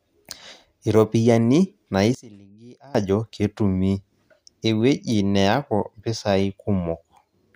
Iropiyiani naisiligi ajo ketumi, ewueji neaku mpisai kumok.